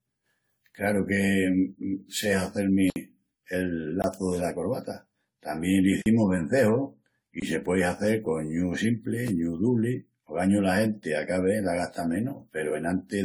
Craru que sé hazel-mi el lazu dela corvata. Tamién l'zimus venceju i se puei hazel con ñúu simpli i ñúu dupli. Ogañu la genti a ca vés la gasta menus peru enantis